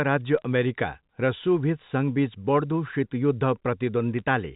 राज्य अमेरिका र सोभियत सङ्घबिच बढ्दो शीतयुद्ध प्रतिद्वन्द्विताले